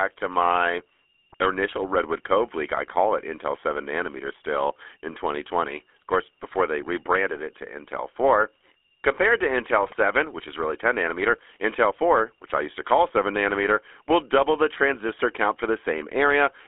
to my initial Redwood Cove leak, I call it Intel 7 nanometer still in 2020. Of course, before they rebranded it to Intel 4. Compared to Intel 7, which is really 10 nanometer, Intel 4, which I used to call 7 nanometer, will double the transistor count for the same area